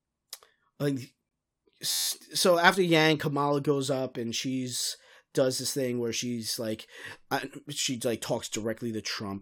like so after Yang Kamala goes up and she's does this thing where she's like uh, she like talks directly to Trump